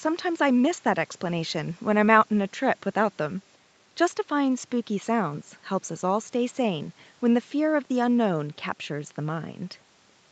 sometimes I miss that explanation when I'm out on a trip without them. Justifying spooky sounds helps us all stay sane when the fear of the unknown captures the mind.